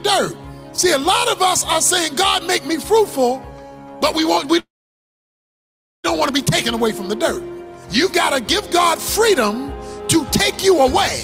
dirt. See, a lot of us are saying, God, make me fruitful, but we, we don't want to be taken away from the dirt. You got to give God freedom to take you away,